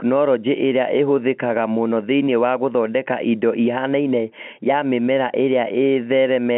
biotechnology ĩrĩa ĩhũthĩkaga mũno thĩinĩ wa gũthondeka indo ihanaine ya mĩmera ĩrĩa ïtheremete